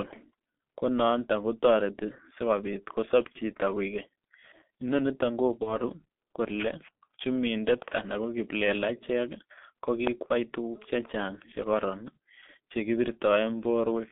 ko nonton kotoreti sikopit kosop chito koik keny, inoniton koboru kolee chumindet anan ko kiplelachek ko kikwai tukuk chechang chekoron chekibirtoen borwek